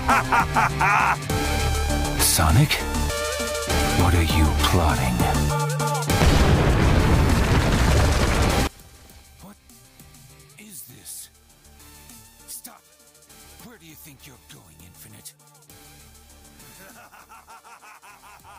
Sonic? What are you plotting? What is this? Stop! Where do you think you're going, Infinite?